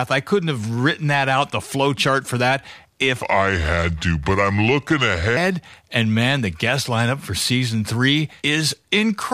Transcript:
I couldn't have written that out, the flow chart for that if I had to, but I'm looking ahead and man, the guest lineup for season three is incredible.